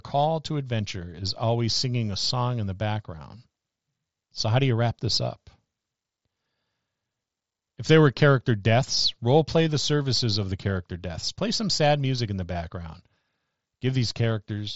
call to adventure is always singing a song in the background. So, how do you wrap this up? If there were character deaths, role play the services of the character deaths. Play some sad music in the background. Give these characters